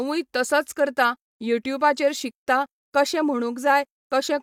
हांवूय तसोच करता, यूट्यूबाचेर शिकता, कशें म्हणूंक जाय, कशें